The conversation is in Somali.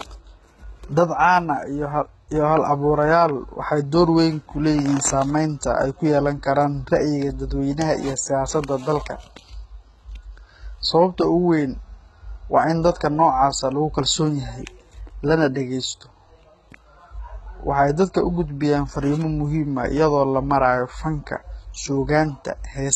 Dad caan ah iyo hal-abuurayaal waxay door weyn ku leeyihiin saameynta ay ku yeelan karaan ra’yiga dadweynaha iyo siyaasadda dalka. Sababta ugu weyn waa in dadka noocaas ah lagu kalsoon yahay, lana dhageysto. Waxay dadka u gudbiyaan fariimo muhiim ah iyadoo loo marayo fanka, suugaanta,